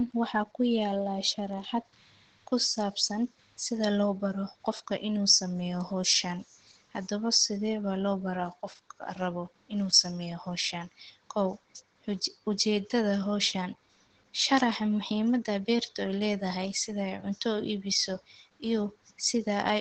waxaa ku yalaa sharaxad ku sabsan sitha lo baro qofka inu sameyo howshan, hadawa sithee baa lo baraa qofka rawo inu sameyo howshan, kow ujedadha howshan sharaxa muhiimada beerto ee ledahay sithee cunta u ibiso iyo sitha ee